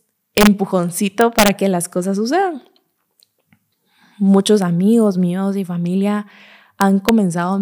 empujoncito para que las cosas sucedan. Muchos amigos míos y familia han comenzado